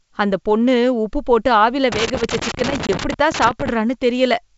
அந்தப் பொண்ணு உப்பு. போட்டு ஆவில வேக வெச்ச சிக்கன எப்படித் தான் சாப்பிடுறான்னு தெரியல